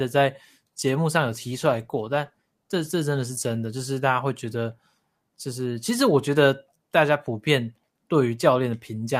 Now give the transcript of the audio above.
的在节目上有提出来过，但这这真的是真的，就是大家会觉得，就是其实我觉得大家普遍对于教练的评